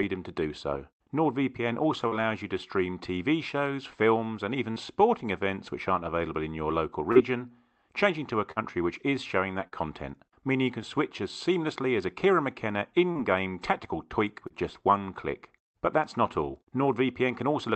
freedom to do so. NordVPN also allows you to stream TV shows, films, and even sporting events which aren't available in your local region, changing to a country which is showing that content, meaning you can switch as seamlessly as a Kieran McKenna in game tactical tweak with just one click. But that's not all. NordVPN can also